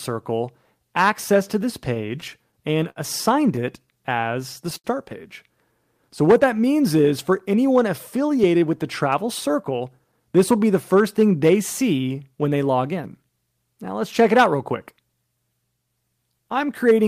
circle access to this page and assigned it as the start page. So, what that means is for anyone affiliated with the travel circle, this will be the first thing they see when they log in. Now, let's check it out real quick. I'm creating